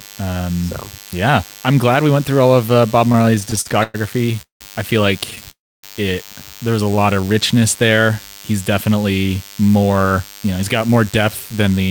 Yeah. Um, so yeah, I'm glad we went through all of uh, Bob Marley's discography. I feel like it there was a lot of richness there he's definitely more you know he's got more depth than the